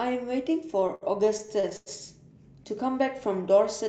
I Am waiting For Augustus to Come Back from Dorset